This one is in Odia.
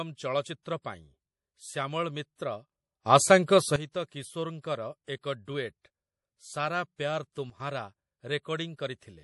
ଚଳଚ୍ଚିତ୍ର ପାଇଁ ଶ୍ୟାମଳ ମିତ୍ର ଆଶାଙ୍କ ସହିତ କିଶୋରଙ୍କର ଏକ ଡୁଏଟ୍, ସାରା ପ୍ୟାର୍ ତୁମ୍‌ହାରା ରେକର୍ଡିଂ କରିଥିଲେ ।